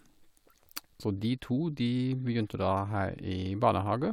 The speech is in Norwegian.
Så de to, de begynte da her i barnehage.